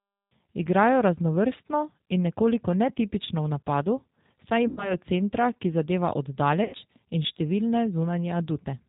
Igrajo raznovrstno in nekoliko netipično v napadu, saj centra, ki zadeva od daleč, in številne zunanje adute.